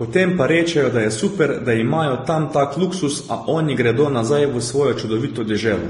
Potem pa rečejo, da je super, da imajo tam tak luksuz, a oni gredo nazaj v svojo čudovito deželo.